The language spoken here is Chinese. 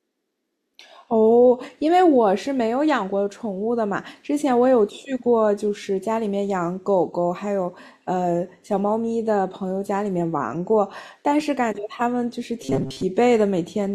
哦，因为我是没有养过宠物的嘛，之前我有去过，就是家里面养狗狗，还有呃小猫咪的朋友家里面玩过，但是感觉它们就是挺疲惫的，每天